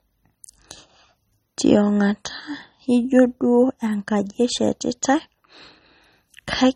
tiongata ijo duo enkaji eshetitar kake